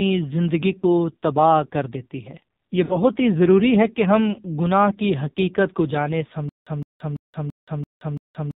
زندگی کو تباہ کر دیتی ہے یہ بہت ہی ضروری ہے کہ ہم گناہ کی حقیقت کو جانے سمجھیں